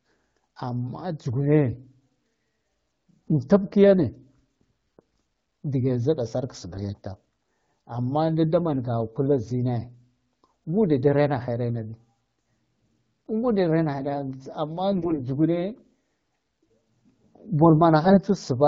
amma jigune an tab kayane dige zda sar sbba yan tama amma da manga ha kula zine ngde da renaha renabi ngu de renahabi amma ngud tsugude but manahai yud sbba